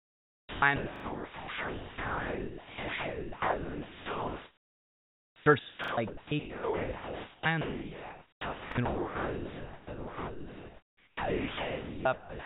plan for in terms of time and attention and presence and so on starts to like take away from this plan that you had of I'm going to work on my business tonight. I'm going to work on my business tonight. And then you're just getting beat up and hammered